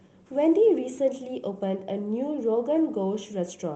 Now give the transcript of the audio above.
Wendy recently opened a new Rogan Josh restaurant